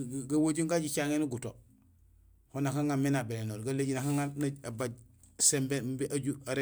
gawajym ga jicaŋéén ufuto ho nak aŋamé nabélénoor. Galééj nak aŋa nabaaj simbé imbi aju arég